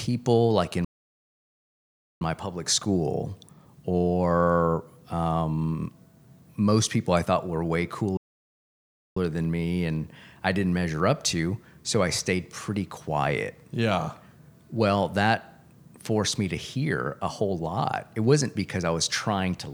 people like in my public school or um, most people I thought were way cooler than me and I didn't measure up to, so I stayed pretty quiet. Yeah. Well, that forced me to hear a whole lot. It wasn't because I was trying to